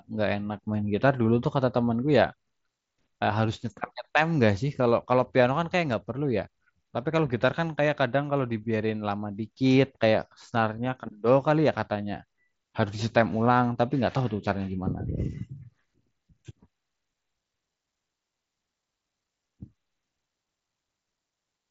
nggak enak main gitar dulu tuh kata temanku ya eh, harus nyetem nyetem nggak sih kalau kalau piano kan kayak nggak perlu ya tapi kalau gitar kan kayak kadang kalau dibiarin lama dikit kayak senarnya kendor kali ya katanya harus disetem ulang tapi nggak tahu tuh caranya gimana